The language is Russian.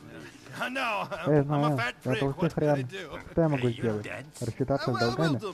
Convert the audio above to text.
Я знаю, я толстый хрен. Что я могу сделать? Рассчитаться с долгами?